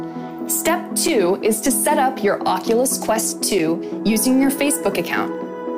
Step 2 is to set up your Oculus Quest 2 using your Facebook account.